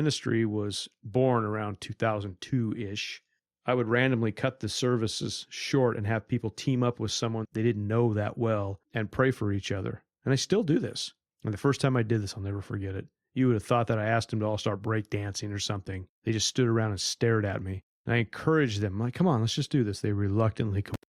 ministry was born around 2002 ish, I would randomly cut the services short and have people team up with someone they didn't know that well and pray for each other. And I still do this. And the first time I did this, I'll never forget it. You would have thought that I asked them to all start breakdancing or something. They just stood around and stared at me. And I encouraged them, like, come on, let's just do this. They reluctantly